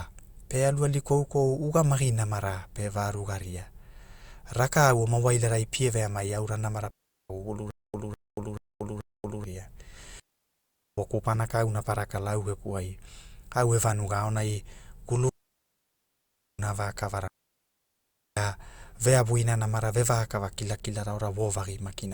pe aluali koukou ugamagi namara pe va rugaria, rakau oma wailarai pie veamai aura namara gugulura, ria, ovo kupana ka auna para kala au geku ai, au e vanuga aonai, gulu auna a vakavarana, geria veavuina namara vevakava kilakilara ora wovagi makina,